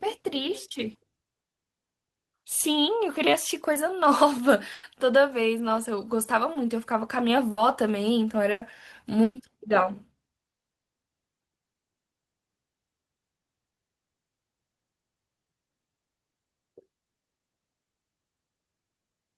triste. Sim, eu queria assistir coisa nova toda vez. Nossa, eu gostava muito. Eu ficava com a minha avó também, então era muito legal.